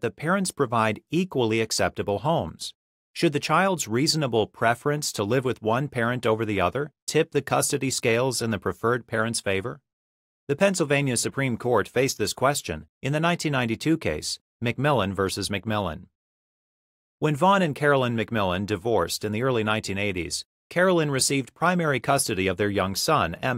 the parents provide equally acceptable homes? Should the child's reasonable preference to live with one parent over the other tip the custody scales in the preferred parent's favor? The Pennsylvania Supreme Court faced this question in the 1992 case, McMillen v. McMillen. When Vaughn and Carolyn McMillen divorced in the early 1980s, Carolyn received primary custody of their young son,